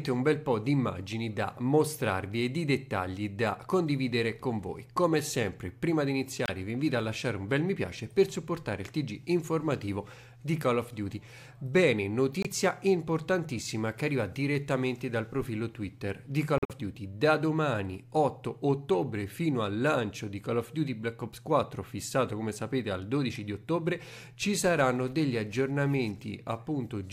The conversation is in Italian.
un bel po' di immagini da mostrarvi e di dettagli da condividere con voi. Come sempre, prima di iniziare vi invito a lasciare un bel mi piace per supportare il TG informativo di Call of Duty. Bene, notizia importantissima che arriva direttamente dal profilo Twitter di Call Duty. Da domani domani 8 ottobre fino al lancio di Call of Duty Black Ops 4 fissato come sapete al 12 di ottobre ci saranno degli aggiornamenti appunto